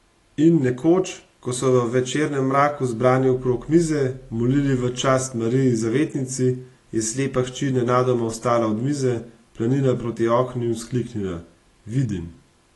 In nekoč, ko so v večernem mraku zbrani okrog mize molili v čast Mariji zavetnici, je slepa hči nenadoma vstala od mize, planila proti oknu in vzkliknila: 'Vidim!